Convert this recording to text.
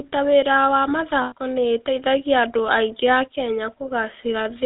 wĩra wa mathako nĩ ĩteithagia andũ aingĩ a Kenya kũgaacĩra thĩ